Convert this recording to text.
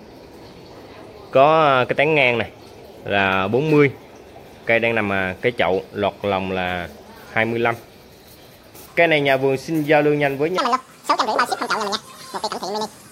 có cái tán ngang này là 40 cây đang nằm cái chậu lọt lòng là 25 Cây này nhà vườn xin giao lưu nhanh với nhà mình luôn 650 bao ship không chậu nhà mình nha Một cây cẩm thị mini